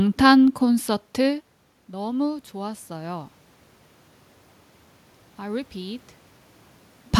방탄 콘서트 너무 좋았어요. I repeat.